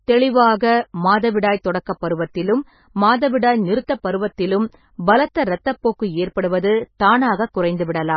தெளிவாக, மாதவிடாய் தொடக்கப் பருவத்திலும் மாதவிடாய் நிறுத்தப் பருவத்திலும் பலத்த இரத்தப்போக்கு ஏற்படுவது தானாகக் குறைந்துவிடலாம்.